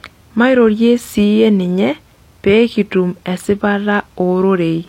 Maroriyie siiyie ninye pee kitum esipata ororei.